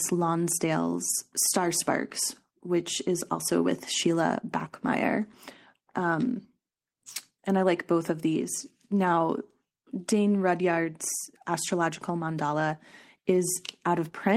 Lonsdale's Star Sparks, which is also with Sheila Backmeyer. Um, and I like both of these. Now, Dane Rudhyar's astrological mandala is out of print